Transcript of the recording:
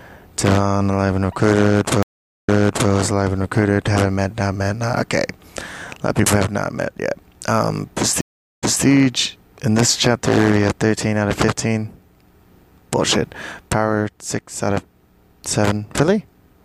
Don, alive and recruited. Rose, alive and recruited. Haven't met, not met, not. Okay. A lot of people have not met yet. Um, prestige in this chapter we have 13 out of 15 bullshit power 6 out of 7 really